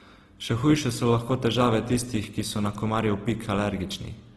Še hujše so lahko težave tistih, ki so na komarjev pik alergični.